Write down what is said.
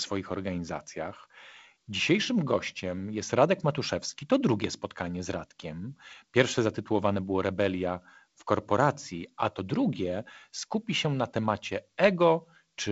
swoich organizacjach. Dzisiejszym gościem jest Radek Matuszewski. To drugie spotkanie z Radkiem. Pierwsze zatytułowane było Rebelia w korporacji, a to drugie skupi się na temacie ego